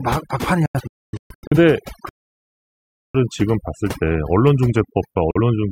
막, 막판이었습니다. 근데 그 흐른 지금 봤을 때 언론중재법과 언론중재